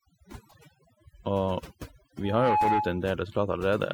Og vi har jo fått ut en del resultater allerede.